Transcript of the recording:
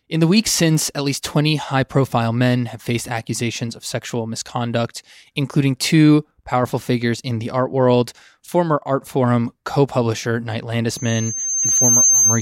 In the weeks since, at least 20 high profile men have faced accusations of sexual misconduct, including two powerful figures in the art world former Art Forum co publisher Knight Landesman and former Armory